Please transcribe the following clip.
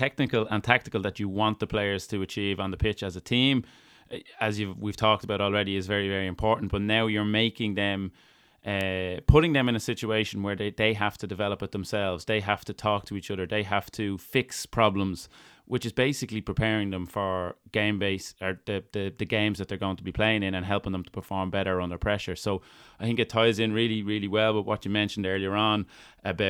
technical and tactical that you want the players to achieve on the pitch as a team, uh, as you we've talked about already, is very very important. But now you're making them. Uh, putting them in a situation where they, they have to develop it themselves. They have to talk to each other. They have to fix problems, which is basically preparing them for game base or the, the, the games that they're going to be playing in and helping them to perform better under pressure. So I think it ties in really, really well with what you mentioned earlier on about